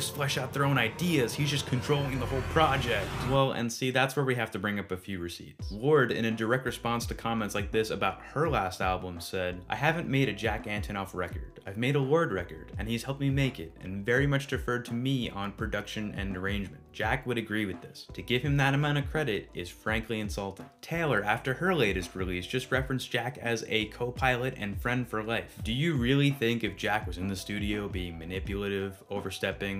flesh out their own ideas. He's just controlling the whole project. Well, and see, that's where we have to bring up a few receipts. Lorde, in a direct response to comments like this about her last album, said, I haven't made a Jack Antonoff record. I've made a Lorde record, and he's helped me make it, and very much deferred to me on production and arrangement. Jack would agree with this. To give him that amount of credit is frankly insulting. Taylor, after her latest release, just referenced Jack as a co-pilot and friend for life. Do you really think if Jack was in the studio being manipulative, overstepping,